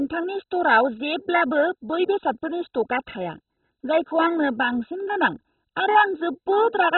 नोंथांनि स्ट'रआव जेब्लाबो बै बेसादफोरनि स्ट'क थाया, जायखौ आंनो बांसिन गोनां आरो आं जोबोद रागा